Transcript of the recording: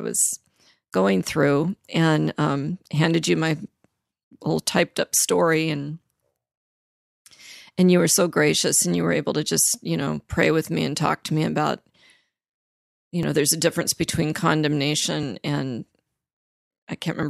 was going through and um, handed you my little typed up story and and you were so gracious and you were able to just you know pray with me and talk to me about you know there's a difference between condemnation and I can't remember